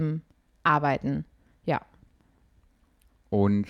arbeiten. Ja. Und